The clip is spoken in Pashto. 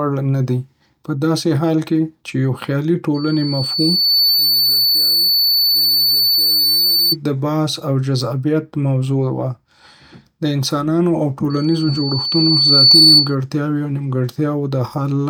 وړ نه ده. پداسې حال کې چې د یوې خیالي ټولنې مفهوم، چې نیمګړتیاوې یا نیمګړتیاوې نلري، د بحث او جذابیت موضوع وه، د انسانانو او ټولنیزو جوړښتونو ذاتي نیمګړتیاوې او نیمګړتیاوې د داسې حالت